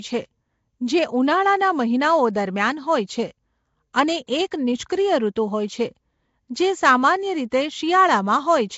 છે, જે ઉનાળાના મહિનાઓ દરમિયાન હોય છે, અને એક નિષ્ક્રિય ઋતુ હોય છે, જે સામાન્ય રીતે શિયાળામાં હોય